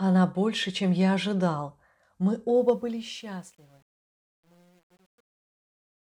она больше, чем я ожидал. Мы оба были счастливы. Мы горячо поцеловались,